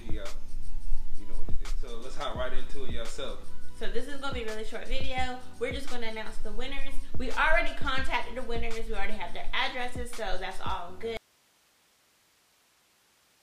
video. You know what to do. So let's hop right into it yourself. So this is gonna be a really short video. We're just gonna announce the winners. We already contacted the winners. We already have their addresses, so that's all good.